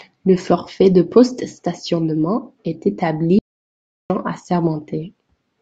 Le forfait de post-stationnement est établi agent assermenté.